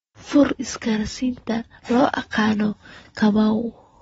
fur isgaarsiinta loo yaqaano kamau